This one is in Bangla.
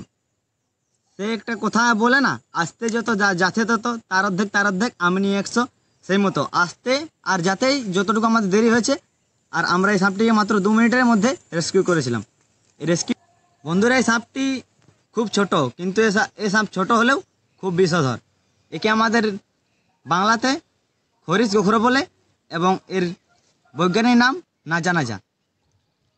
সে একটা কথা বলে না আসতে যত যা যাতে তত তার অর্ধেক তার অর্ধেক আমি নিয়ে একশো সেই মতো আসতে আর যাতেই যতটুকু আমাদের দেরি হয়েছে আর আমরা এই সাপটিকে মাত্র দু মিনিটের মধ্যে রেস্কিউ করেছিলাম এই রেস্কিউ বন্ধুরা এই সাপটি খুব ছোট কিন্তু এ সাপ ছোট হলেও খুব বিষধর একে আমাদের বাংলাতে হরিশ গোখরো বলে এবং এর বৈজ্ঞানিক নাম জানা নাজা